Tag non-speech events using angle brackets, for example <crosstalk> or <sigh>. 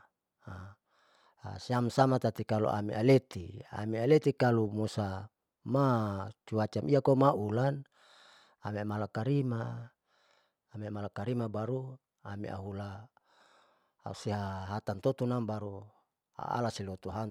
<hesitation> siam sama tati kalo amialeti amialeti kalo lama cuaca iakomaulan amiamala karima amiamala karima baru amiauhula ausia hatan tati totunam baru alasilotuam